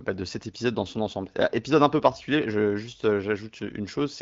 bah, de cet épisode dans son ensemble euh, Épisode un peu particulier, je, juste euh, j'ajoute une chose, c'est